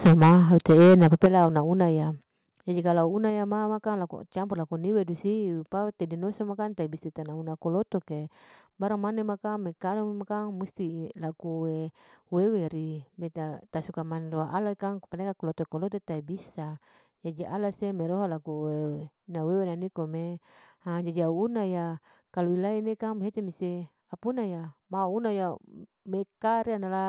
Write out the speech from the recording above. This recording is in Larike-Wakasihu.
ma, auta e'ena pope la naunauna ya jadi kalu auna ya ya ma kang laku au campur laku niweudu siu, pau tedi noso bukang tahi bisa una-una kuloto ke, barang mane makang mekanu bukang mesti laku weweri, eta tak suka man lo ala kang kuloto-kuloto tahi bisa jadi ala se meroha, laku'e nawewe nanikom'e, ha jadi auna ya kalu leani ini kang mehete mese apuna ya mauna ya meka reanala